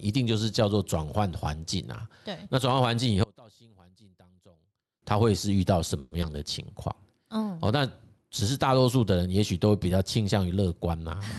一定就是叫做转换环境啊，对，那转换环境以后到新环境当中，他会是遇到什么样的情况？嗯，哦，那只是大多数的人也许都会比较倾向于乐观嘛，